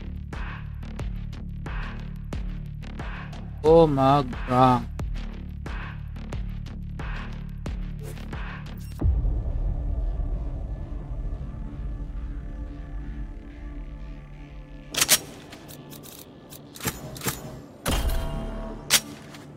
mag-rank.